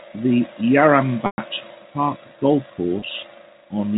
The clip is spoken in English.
the Yarrambat Park Golf Course on